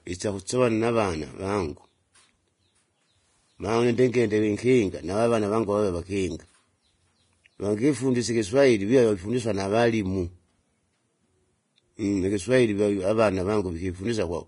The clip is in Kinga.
isyakusova navana vangun, maa ine ndingendele navana vangu ava vakinga. Vangifundise ikiswahili via vafundiswa navalimu, ikiswahiri vavi avana vangu vikifundisa kwava-